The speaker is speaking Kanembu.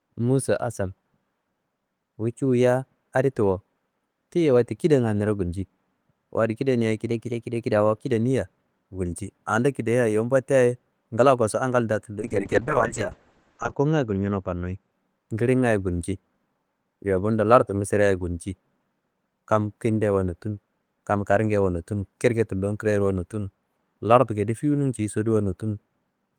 Musa Asan wu cu wuya adi tiwo, tiyiye wette kidanga niro gulci wu adi kidaniya ekedi ekedi ekedi awo kidaniya gulci, aando kidayiya juwu mbottia ngila kosu, angalnda tulloyi gede gedo walca a kongaa gulcuno fanuyi, ngilinga ye gulci, yowu bundo lardungu sira ye gulci, kam kintuyewa notunu, kam karunguyewa notunu, kirke tullon kidayewayi notunu, lardu gede fiyuwu ciyi soduwayi notunu,